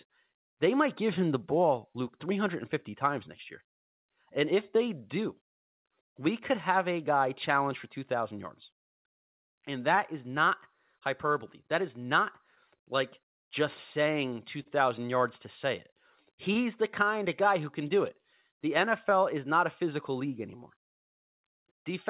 They might give him the ball, Luke, 350 times next year. And if they do, we could have a guy challenged for 2,000 yards. And that is not hyperbole. That is not like just saying 2,000 yards to say it. He's the kind of guy who can do it. The NFL is not a physical league anymore.